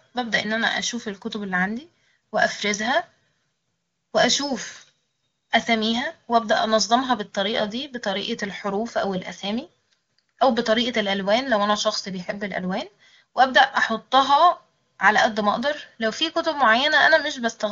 ببدأ إن أنا أشوف الكتب اللي عندي وأفرزها وأشوف أساميها وأبدأ أنظمها بالطريقة دي بطريقة الحروف أو الأسامي أو بطريقة الألوان لو أنا شخص بيحب الألوان وأبدأ أحطها على قد ما أقدر ، لو في كتب معينة أنا مش